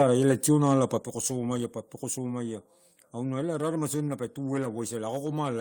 tionala pa pekosomaia. Pa pekosomaia, pa peko pa peko somaia auna elae raremai sodina elae pe, tu, elaa uasala, ako akomala